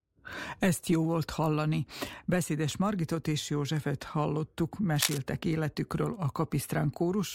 Ezt jó volt hallani. Beszédes Margitot és Józsefet hallottuk, meséltek életükről, a kapisztrán kórusról,